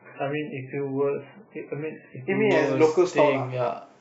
I mean if it was I mean if it was staying ya